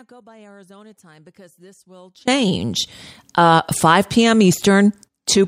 change. Uh, 5 p.m. Eastern to